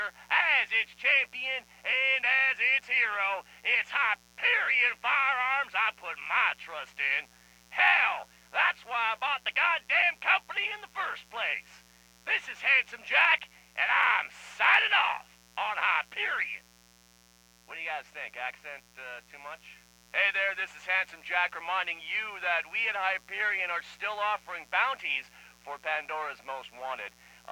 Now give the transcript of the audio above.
as its champion, and as its hero, it's Hyperion firearms I put my trust in. Hell, that's why I bought the goddamn company in the first place. This is Handsome Jack, and I'm signing off on Hyperion. What do you guys think? Accent uh, too much? Hey there, this is Handsome Jack reminding you that we at Hyperion are still offering bounties for Pandora's Most Wanted.